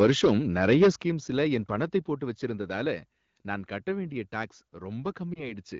வருஷம் நிறைய ஸ்கீம்ல என் பணத்தை போட்டு வச்சிருந்ததால, நான் கட்ட வேண்டிய டாக்ஸ் ரொம்ப கம்மியாயிடுச்சு.